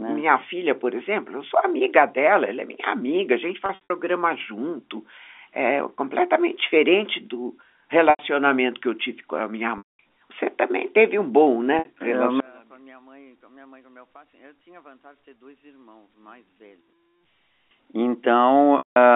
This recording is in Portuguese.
né? minha filha, por exemplo, eu sou amiga dela, ela é minha amiga, a gente faz programa junto. É completamente diferente do relacionamento que eu tive com a minha Você também teve um bom, né? Relacionamento. com a minha mãe, com a minha mãe, com meu pai, assim, eu tinha vantagem de ter dois irmãos mais hum. velhos. Então, uh,